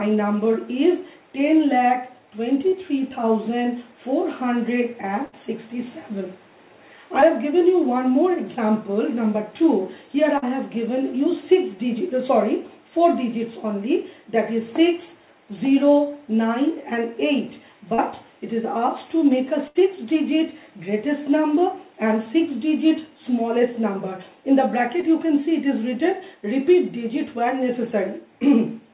my number is 10 lakh 23,467 I have given you one more example, number 2. Here I have given you 6 digits, uh, sorry, 4 digits only. That is six, zero, nine, and 8. But it is asked to make a 6 digit greatest number and 6 digit smallest number. In the bracket you can see it is written repeat digit when necessary.